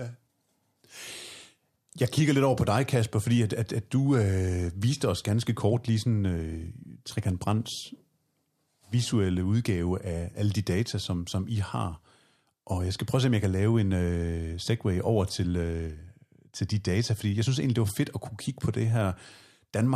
Ja. Jeg kigger lidt over på dig, Kasper, fordi at, at, at du øh, viste os ganske kort lige sådan øh, Trikan Brands visuelle udgave af alle de data, som, som I har. Og jeg skal prøve at se, om jeg kan lave en øh, segue over til, øh, til de data, fordi jeg synes egentlig, det var fedt at kunne kigge på det her